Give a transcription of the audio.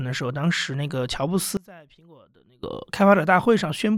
的时候，当时那个乔布斯在苹果的那个开发者大会上宣